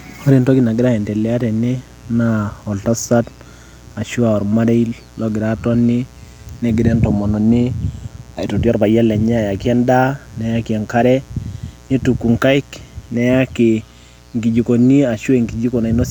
ore entoki nagira aendelea tene naa oltasata ashu aa olmarei logira aatoni negiraa entomononi, aitoti orpayian lenye ayaki edaa, neyaki enkare, neituku inkaik, neyaki, inkijikoni, ashu enkijiko nainosie